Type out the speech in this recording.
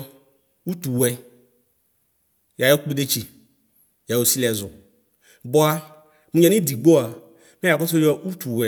ʋtʋwɛ yayɛ kpidetsi yuosili ɛzʋ bʋa mʋ yanidigbaa mɛ yakʋtʋ yɔ ʋtʋwɛ